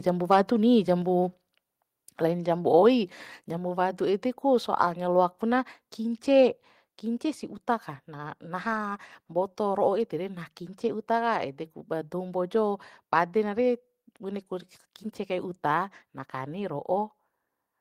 jambu wadu ni jambu lain jambu oi jambu wadu ede ku soalnya loak na kince kince sih uta ka na naha mboto ro'o ede re naha kince uta ka ede ku ba dou mbojo bade na re bune kince kai uta na kani ro'o